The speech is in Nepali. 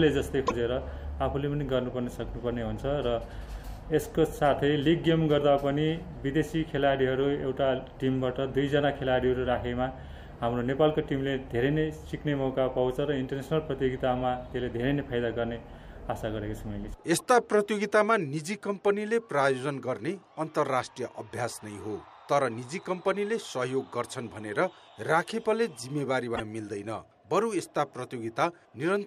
जस्तै खोजेर आफूले पनि गर्नुपर्ने सक्नुपर्ने हुन्छ र यसको साथै लिग गेम गर्दा पनि विदेशी खेलाडीहरू एउटा टिमबाट दुईजना खेलाडीहरू राखेमा हाम्रो नेपालको टिमले धेरै नै सिक्ने मौका पाउँछ र इन्टरनेसनल प्रतियोगितामा त्यसले धेरै नै फाइदा गर्ने आशा गरेको छु मैले यस्ता प्रतियोगितामा निजी कम्पनीले प्रायोजन गर्ने अन्तर्राष्ट्रिय अभ्यास नै हो तर निजी कम्पनीले सहयोग गर्छन् भनेर राखेपले जिम्मेवारीबाट मिल्दैन बरु यस्ता प्रतियोगिता निरन्तर